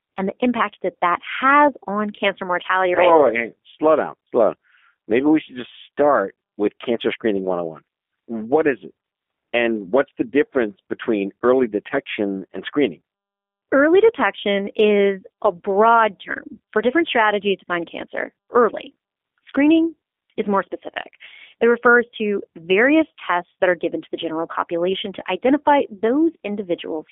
and the impact that that has on cancer mortality rates. Oh, hey, slow down, slow down. Maybe we should just start with Cancer Screening 101. What is it? And what's the difference between early detection and screening? Early detection is a broad term for different strategies to find cancer early. Screening is more specific. It refers to various tests that are given to the general population to identify those individuals